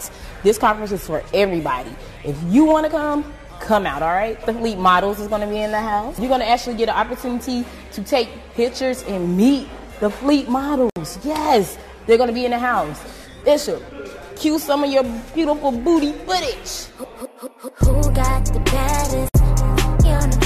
This conference is for everybody. If you want to come, come out, all right? The Fleet Models is going to be in the house. You're going to actually get an opportunity to take pictures and meet the Fleet Models. Yes, they're going to be in the house. Bishop, cue some of your beautiful booty footage. Who, who, who, got the baddest on the